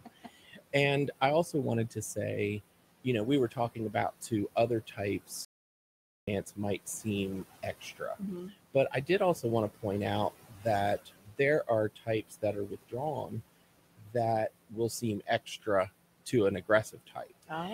And I also wanted to say, you know, we were talking about to other types, stance might seem extra. Mm-hmm. But I did also want to point out that there are types that are withdrawn that will seem extra to an aggressive type. Oh.